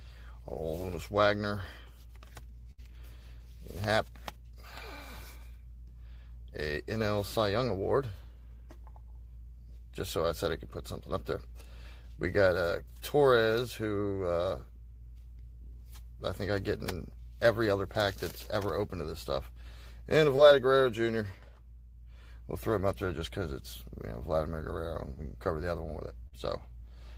oh, Wagner Hap a NL Cy Young Award just so I said I could put something up there. We got uh, Torres, who uh, I think I get in every other pack that's ever open to this stuff. And Vlad Guerrero Jr. We'll throw him up there just because it's you know, Vladimir Guerrero and we can cover the other one with it. So, all